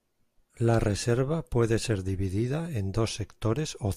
La reserva puede ser dividida en dos sectores o